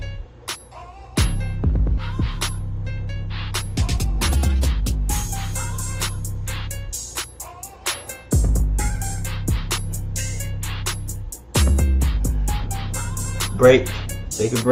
break, take a